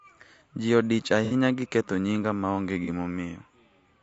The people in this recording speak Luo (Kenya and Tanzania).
Ji odich ahinya gi ketho nyinga maonge gimomiyo.